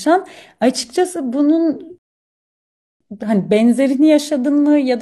Açıkçası bunun hani benzerini yaşadın mı ya